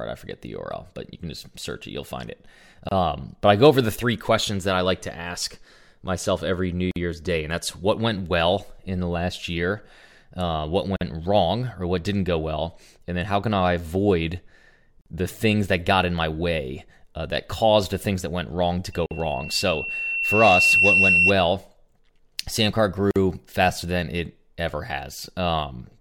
I forget the URL, but you can just search it. You'll find it. Um, but I go over the three questions that I like to ask myself every New Year's Day, and that's what went well in the last year, uh, what went wrong or what didn't go well, and then how can I avoid the things that got in my way uh, that caused the things that went wrong to go wrong. So for us, what went well, SamCart grew faster than it ever has. Um,